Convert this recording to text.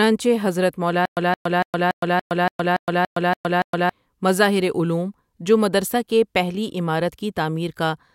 چنانچہ حضرت مولانا مظاہرعلوم جو مدرسہ کے پہلی عمارت کی تعمیر کا